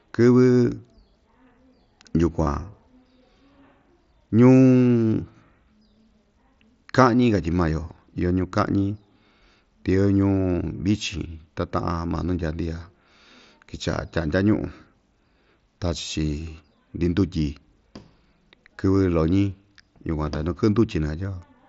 kɨvɨ yukuan ñuu kaꞌñi katyi maa‑yo iyo ñuu kaꞌñi iyo ñuu vichin ta taꞌan maa nuu ndyaa‑ndi ya kichaꞌa tyaꞌndya ñuꞌu tachi‑chi ndi ndutyi kɨvɨ loñi yukuan ta nuu kɨꞌɨ ndutyi nakatyi‑yo